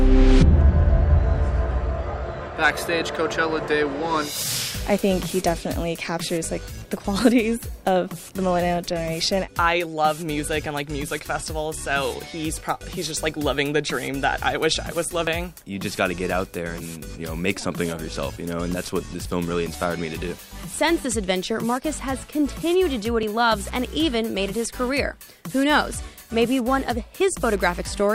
backstage Coachella day one. I think he definitely captures like the qualities of the millennial generation. I love music and like music festivals, so he's he's just like living the dream that I wish I was living. You just got to get out there and you know make something of yourself, you know, and that's what this film really inspired me to do. Since this adventure, Marcus has continued to do what he loves and even made it his career. Who knows? Maybe one of his photographic stories